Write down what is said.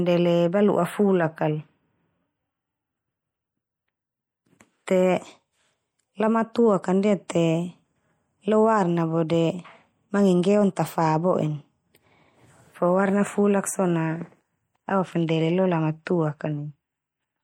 balo'a fulak al. Te Lamatuak ka ndia te, lo warna bo de mangenggeon ta fa bo'en. Fo warna fulak so na awafandele lo Lamatuak ka neu,